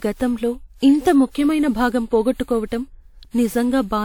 గతంలో ఇంత ముఖ్యమైన భాగం పోగొట్టుకోవటం నిజంగా